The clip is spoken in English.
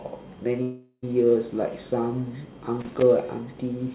many years like some uncle and aunty